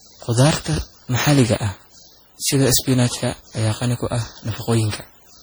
Khudaarta maxaliga ah sida isbinaajka ayaa qani ku ah nafaqooyinka.